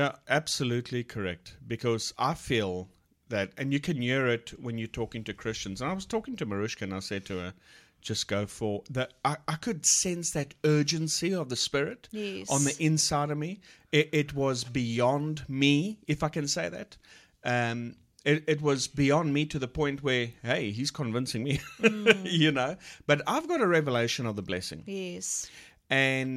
yeah absolutely correct because i feel that and you can hear it when you're talking to christians and i was talking to marushka and i said to her just go for that I, I could sense that urgency of the spirit yes. on the inside of me it, it was beyond me if i can say that um, it, it was beyond me to the point where, hey, he's convincing me, mm. you know. But I've got a revelation of the blessing. Yes. And